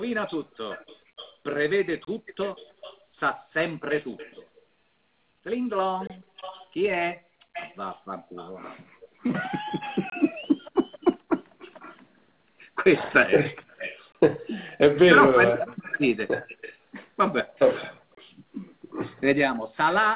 tutto, prevede tutto, sa sempre tutto. Ding dong. Chi è? Vaffanculo. Questa è. È vero. Però, Vabbè. Vabbè. Vediamo. Salah